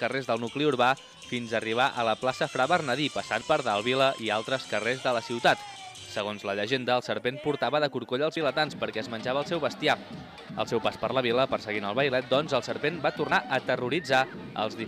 carrers del nucli urbà fins a arribar a la plaça Fra Bernadí, passant per Dalvila i altres carrers de la ciutat, Segons la llegenda, el serpent portava de corcoll els vilatans perquè es menjava el seu bestiar. Al seu pas per la vila, perseguint el bailet, doncs el serpent va tornar a terroritzar els